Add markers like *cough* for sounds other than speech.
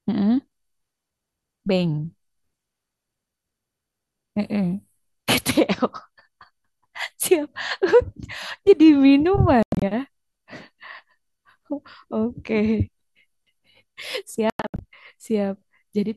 Heeh, Beng. Heeh. *laughs* T O Siap. *laughs* Jadi minuman ya. Oke. Siap. Siap. Jadi